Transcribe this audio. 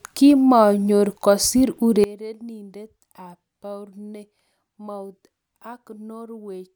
kimonyor kosir urerenindet ab Bournemouth ak Norway